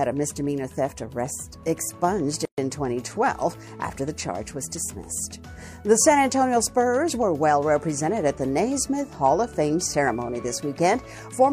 had a misdemeanor theft arrest expunged in 2012 after the charge was dismissed. The San Antonio Spurs were well represented at the Naismith Hall of Fame ceremony this weekend. Former